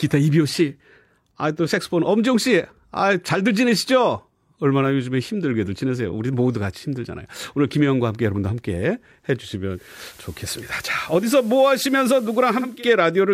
기타 이비호 씨, 아또 색스폰 엄지용 씨, 아 잘들 지내시죠? 얼마나 요즘에 힘들게들 지내세요. 우리 모두 같이 힘들잖아요. 오늘 김혜영과 함께 여러분도 함께 해주시면 좋겠습니다. 자, 어디서 뭐 하시면서 누구랑 함께 라디오를